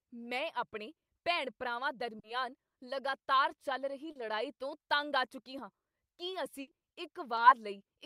ਮੈਂ ਆਪਣੇ ਭੈਣ ਭਰਾਵਾਂ ਦਰਮਿਆਨ ਲਗਾਤਾਰ ਚੱਲ ਰਹੀ ਲੜਾਈ ਤੋਂ ਤੰਗ ਆ ਚੁੱਕੀ ਹਾਂ ਕੀ ਅਸੀਂ ਇੱਕ ਵਾਰ ਲਈ